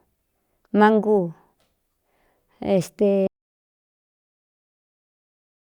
mángú este